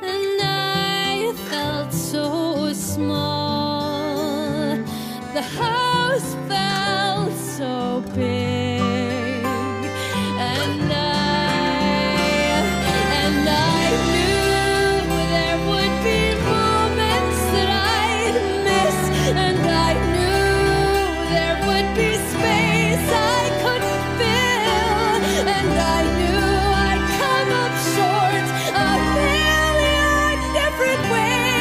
and I felt so small. The house